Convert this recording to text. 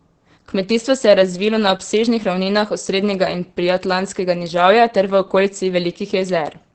Kmetijstvo se je razvilo na obsežnih ravninah Osrednjega in Priatlantskega nižavja ter v okolici Velikih jezer.